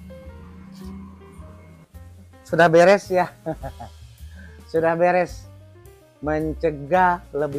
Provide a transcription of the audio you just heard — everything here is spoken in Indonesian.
sudah beres ya sudah beres mencegah lebih